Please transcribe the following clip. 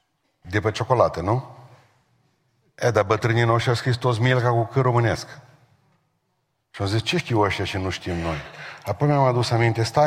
De pe ciocolată, nu? E, dar bătrânii noștri au scris toți Milca cu cât românesc. Și am zis, ce știu ăștia și nu știm noi? Apoi mi-am adus aminte, stai